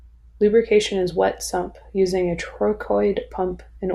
Lubrication is wet sump using a trochoid pump; an